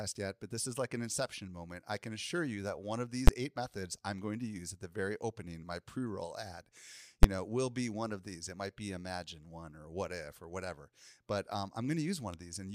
yet, but this is like an inception moment. I can assure you that one of these eight methods I'm going to use at the very opening, my pre roll ad, you know, will be one of these. It might be imagine one or what if or whatever, but um, I'm going to use one of these. And